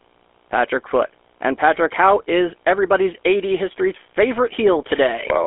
Patrick Foot. And Patrick, how is everybody's AD history's favorite heel today? Well,